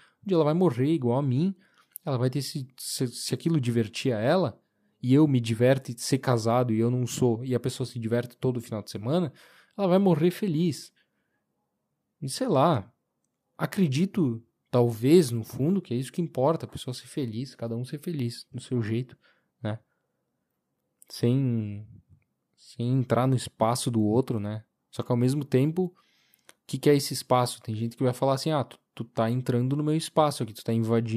Um dia ela vai morrer igual a mim, ela vai ter se, se, se aquilo divertir a ela, e eu me diverto ser casado e eu não sou, e a pessoa se diverte todo final de semana, ela vai morrer feliz. E sei lá, acredito, talvez, no fundo, que é isso que importa, a pessoa ser feliz, cada um ser feliz, do seu jeito, né? Sem, sem entrar no espaço do outro, né? Só que ao mesmo tempo, que, que é esse espaço? Tem gente que vai falar assim: ah, tu, tu tá entrando no meu espaço aqui, tu tá invadindo